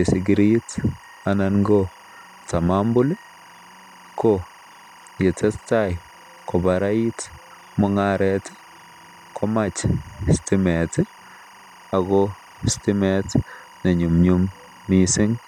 chesikirit anan ko tamombul ko ketesetai kobarait mungaret komach stimet tii ako stimet nenyumnyum missing